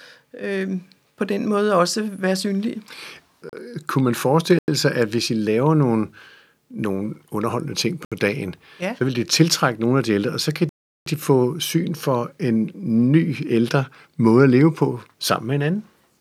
øh, på den måde også være synlige. Øh, kunne man forestille sig, at hvis I laver nogle øh, nogle underholdende ting på dagen, ja. så vil det tiltrække nogle af de ældre, og så kan de få syn for en ny ældre måde at leve på sammen med hinanden.